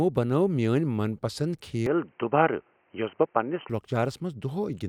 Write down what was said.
بنٲو میٲنۍ من پسند کھیل دوبارٕ یۄسہٕ بہٕ پننِس لوكچارس منٛز دۄہے